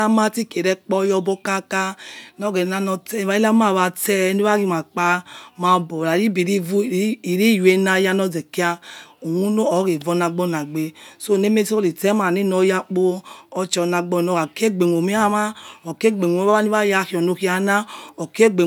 na mati khre re̱ kpoyogbor ka̱ka̱ nor oghena nor tse ira ma watse irama wa ghi ma kpa ma obor rari khi belivu iriyoenaya norze khai uwuno or khevoi or na̱ agbor na gbe so ne emetso ritsema ne nor ya̱ kpo̱ or chi ornagbonare or kha̱ kie egbe whomeyan a or kiregbewhome ni waniwa yakhionokhiana or kie̱ egbe